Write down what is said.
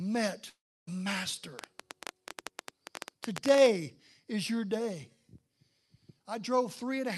met Master. Today is your day. I drove three and a